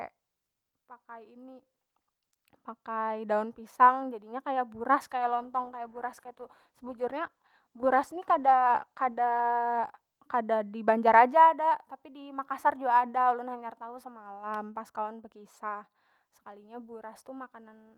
pakai ini- pakai daun pisang jadinya kaya buras kaya lontong kaya buras kaitu sebujurnya buras ni kada kada kada di banjar aja ada tapi di makasar jua ada ulun hanyar tau semalam pas kawan bekisah sekalinya buras tu makanan